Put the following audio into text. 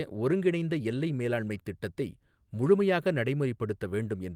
ஒருங்கிணைந்த எல்லை மேலாண்மைத் திட்டத்தை முழுமையாக நடைமுறைப்படுத்த வேண்டும்